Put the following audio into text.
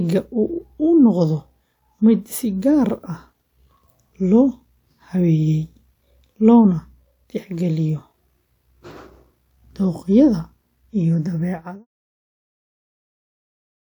uu noqdo mid si gaar ah loo habeeyay, loona tixgeliyo dookhyada iyo dabeecadaha